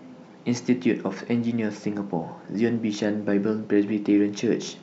Institute of Engineers Singapore Zion Bishan Bible Presbyterian Church